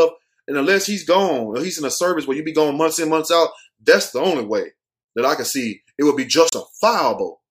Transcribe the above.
And unless he's gone or he's in a service where you be going months in, months out, that's the only way that I can see it would be justifiable